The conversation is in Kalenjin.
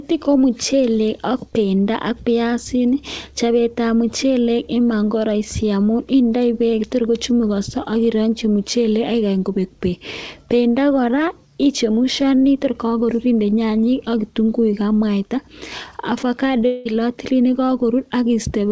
ko muchelek ak bendo ak piasinik chopetab muchelek iman koroisi amun indoi beek torkochumukoso akirongyi muchelek akikany kobek beek, bendo kora ichemshani tor kakoru inde nyanyik akitunguik ak mwaita, avocado itilotil nekokorur akiste